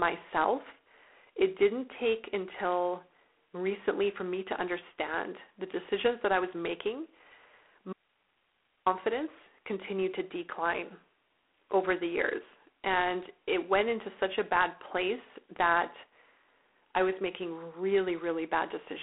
myself, it didn't take until recently for me to understand the decisions that I was making. confidence continued to decline over the years. And it went into such a bad place that I was making really, really bad